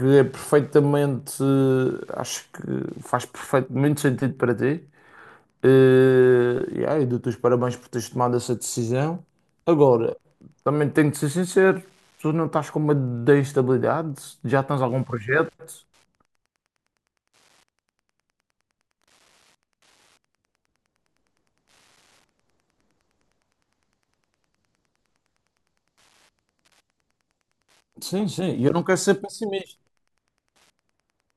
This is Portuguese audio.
é perfeitamente, acho que faz perfeitamente sentido para ti. Eh, yeah, e aí, dou-te os parabéns por teres tomado essa decisão. Agora, também tenho de ser sincero, tu não estás com medo da instabilidade? Já tens algum projeto? Sim, sim, e eu não quero ser pessimista.